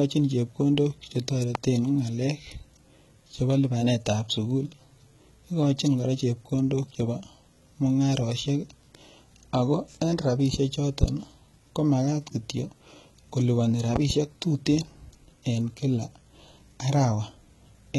ikochin chepkondok chetoreten ng'alek chebo lipanetab sukul ikochin kora chepkondok chebo mung'aroshek ako en robishe choton komakat kityo kolipani rabishek tutin en kila arawa